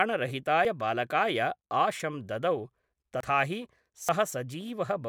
प्राणरहिताय बालकाय आशिशं ददौ, तथा हि सः सजीवः